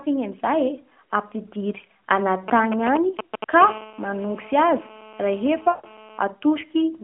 igny amin'izay e ampidiry agnaty tany agny ka manongitsy azy rehefa atosiky